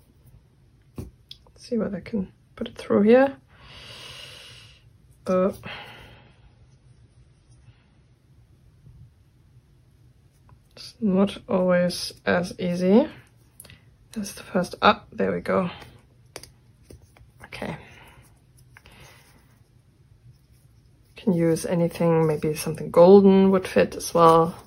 see whether I can put it through here. But it's not always as easy as the first. Ah, there we go. Okay. Can use anything, maybe something golden would fit as well.